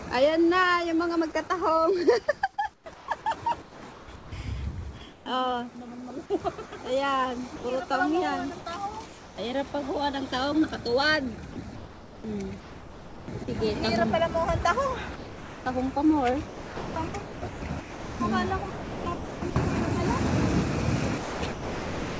Ayan na, yung mga magtatahong. oh. Ayan, puro taong yan. Mahirap paghuha ng taong, nakatuwad. Hmm. Sige, tahong. Mahirap pala mo ang tahong. Tahong pa mo, or? Tahong pa mo. Makala ko madali lang sa muna.